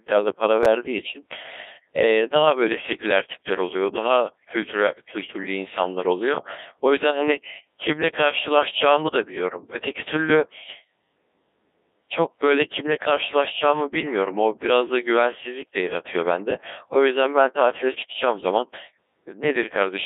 miktarda para verdiği için e, daha böyle seküler tipler oluyor. Daha kültürel, kültürlü insanlar oluyor. O yüzden hani kimle karşılaşacağımı da biliyorum. Öteki türlü çok böyle kimle karşılaşacağımı bilmiyorum. O biraz da güvensizlik de yaratıyor bende. O yüzden ben tatile çıkacağım zaman Nedir kardeşim